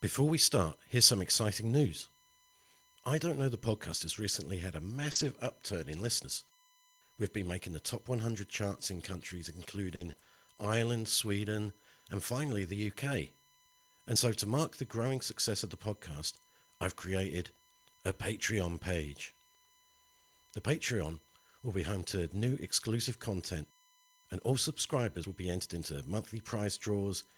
Before we start, here's some exciting news. I Don't Know the podcast has recently had a massive upturn in listeners. We've been making the top 100 charts in countries including Ireland, Sweden, and finally the UK. And so, to mark the growing success of the podcast, I've created a Patreon page. The Patreon will be home to new exclusive content, and all subscribers will be entered into monthly prize draws,